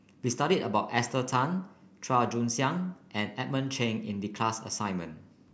we studied about Esther Tan Chua Joon Siang and Edmund Cheng in the class assignment